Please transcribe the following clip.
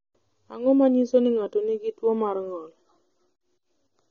Ang’o ma nyiso ni ng’ato nigi tuwo mar ng’ol?